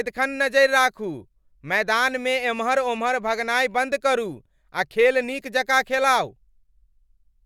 सदिखन नजरि राखू! मैदानमे एमहर ओमहर भगनाइ बन्द करू आ खेल नीक जकाँ खेलाउ।